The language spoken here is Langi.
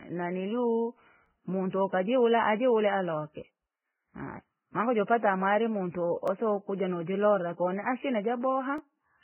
naniliuu muntu wokajiula ajiwula aloke, haya mankojopata amwari muntu osewa akuja nojilorera kona. Ashina jaboha!